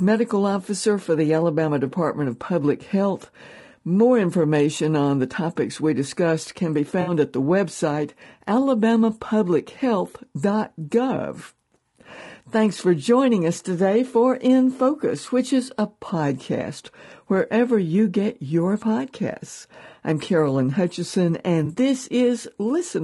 Medical Officer for the Alabama Department of Public Health. More information on the topics we discussed can be found at the website alabamapublichealth.gov. Thanks for joining us today for In Focus, which is a podcast wherever you get your podcasts. I'm Carolyn Hutcheson, and this is listener